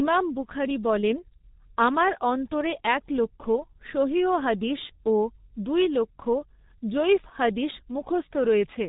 ইমাম বুখারী বলেনঃ আমার অন্তরে এক লক্ষ সহীহ হাদীস ও দুই লক্ষ যঈফ হাদীস মুখস্থ রয়েছে।